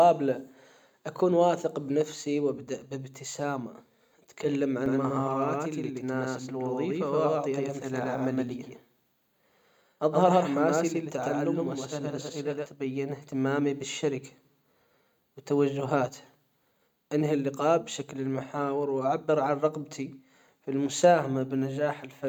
المقابلة اكون واثق بنفسي وابدأ بابتسامة. اتكلم عن مهاراتي اللي تناسب الوظيفة واعطي امثلة عملية. اظهر حماسي للتعلم واسأل اسئلة تبين اهتمامي بالشركة. وتوجهات انهي اللقاء بشكل المحاور وأعبر عن رغبتي في المساهمة بنجاح